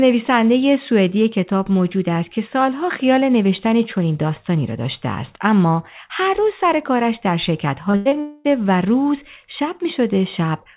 نویسنده سوئدی کتاب موجود است که سالها خیال نوشتن چنین داستانی را داشته است اما هر روز سر کارش در شرکت حاضر می شده و روز شب می شده شب